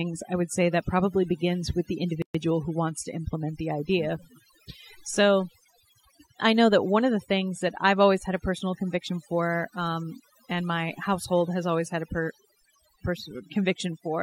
things, I would say that probably begins with the individual who wants to implement the idea. Mm. So, I know that one of the things that I've always had a personal conviction for, um, and my household has always had a per, pers- conviction for,